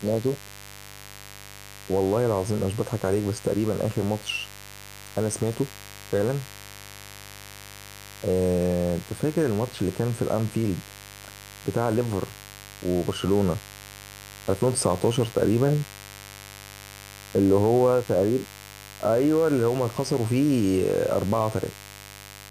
سمعته والله العظيم انا مش بضحك عليك بس تقريبا اخر ماتش انا سمعته فعلا آه، انت فاكر الماتش اللي كان في الانفيلد بتاع ليفر وبرشلونة 2019 تقريبا اللي هو تقريبا ايوه اللي هما خسروا فيه 4 3